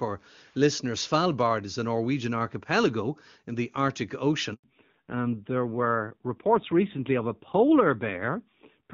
for listeners, Svalbard is a Norwegian archipelago in the Arctic Ocean. And there were reports recently of a polar bear